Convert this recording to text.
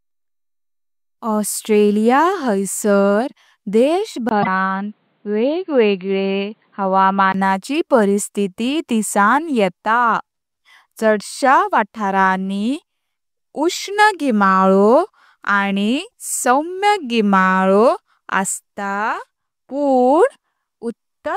ऑस्ट्रेलिया हायसार देश भारतांत वेगवेगळे हवामानाची परिस्थीती दिसां येता। चाढशा वाथरणी उष्ण गीमाळो आनी सौम्य गीमाळो आस्ता पुन्न उत्तर